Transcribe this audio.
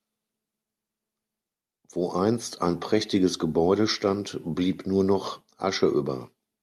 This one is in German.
Wo einst ein prächtiges Gebäude stand, blieb nur noch Asche über.